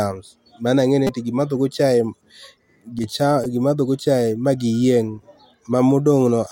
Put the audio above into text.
grams, mano angeni gimadho go chai, gimadho go chai ma giyieng ma modong no